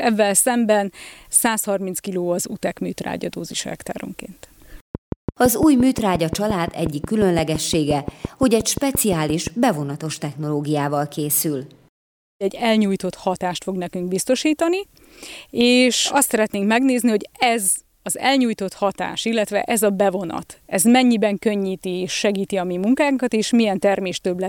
ebben szemben 130 kg az utek műtrágya dózisa hektáronként. Az új műtrágya család egyik különlegessége, hogy egy speciális, bevonatos technológiával készül. Egy elnyújtott hatást fog nekünk biztosítani, és azt szeretnénk megnézni, hogy ez az elnyújtott hatás, illetve ez a bevonat, ez mennyiben könnyíti és segíti a mi munkánkat, és milyen többletet